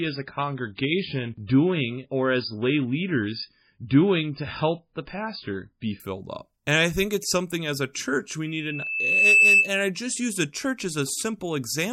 as a congregation doing or as lay leaders doing to help the pastor be filled up? And I think it's something as a church we need an and, and I just use the church as a simple example,